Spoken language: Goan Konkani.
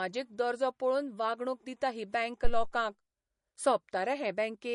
दर्जो पळोवन वागणूक दिता ही बँक लोकांक. सोबता रे हें हे बँकेक?